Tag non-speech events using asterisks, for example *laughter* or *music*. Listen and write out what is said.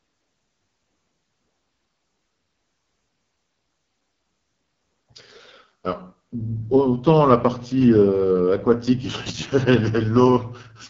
Alors, autant la partie euh, aquatique, *laughs* je dirais l'eau, je